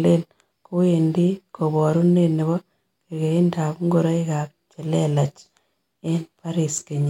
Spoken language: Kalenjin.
kowendi kaborunet ne po kergeindap ngoroikab che lelach eng' paris